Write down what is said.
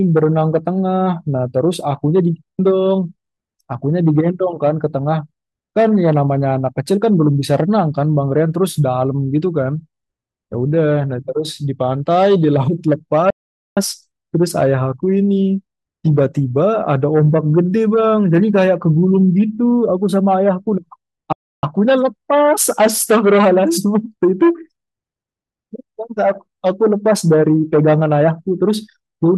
berenang ke tengah. Nah, terus akunya digendong, akunya digendong kan ke tengah. Kan ya namanya anak kecil kan belum bisa renang kan Bang Rian terus dalam gitu kan ya udah nah terus di pantai di laut lepas terus ayah aku ini tiba-tiba ada ombak gede bang jadi kayak kegulung gitu aku sama ayahku akunya lepas astagfirullahaladzim Waktu itu aku, aku lepas dari pegangan ayahku terus ya